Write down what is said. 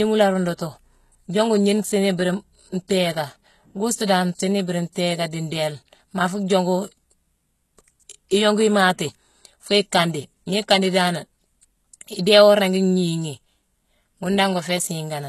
ni mu la ruundutu, jongu ngniine nsiinii, mbiri ntééka. Kuusu dan nsiinii mbiri ntééka dii ndééle. Maa fuu jongu iyongu imaati foo ikandi. Nii ikandi danane, idéé woo ringi gnii ghi. Ghune dan ngoo féé siiganane.